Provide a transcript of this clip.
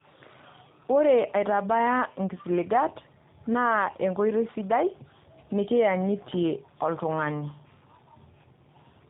Ore aitabaya nkisiligat naa enkoitoi sidai nikiyanyitie oltung'ani.